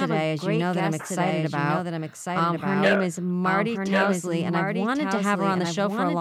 have a great guest today, as you know, that I'm excited about. Um, her yeah. name is Marty Tousley, and I've wanted